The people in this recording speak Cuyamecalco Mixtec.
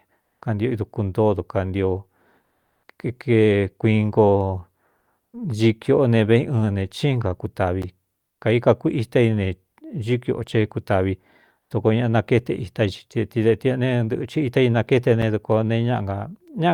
kantio i duku ntóo dokantio kuingo ñikiꞌo ne vei ɨn ne chín ka kutāvi kai ka kuiꞌ ita i ne íꞌ kuioꞌo che kutāvi doko ñaꞌ nakéte itá i i eti de tiꞌne ɨ ntɨ̄ꞌcɨn ita inakéte ne dɨko ne ñañañaꞌa